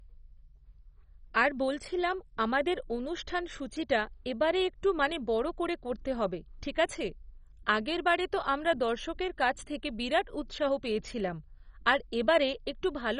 আর বলছিলাম, আমাদের অনুষ্ঠান সূ্চিটা এবারে একটু মানে বড় করে করতে হবে, ঠিক আছে? আগেরবারে তো আমরা দর্শকের কাছ থেকে বিরাট উৎসাহ পেয়েছিলাম, আর এবারে একটু ভালো